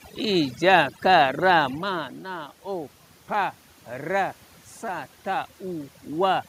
i j k l m n o p q r s t u v w x